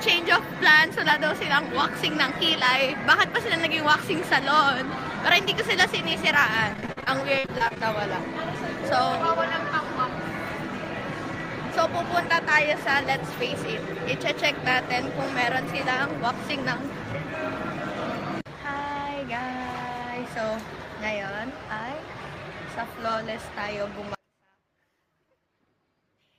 change of plans. Wala daw silang waxing ng kilay. Bakit pa sila naging waxing salon? Para hindi ko sila sinisiraan. Ang weird lang na wala. So, so pupunta tayo sa Let's Face It. I-check natin kung meron silang waxing ng... Hi, guys! So, ngayon ay sa Flawless tayo bumagsak.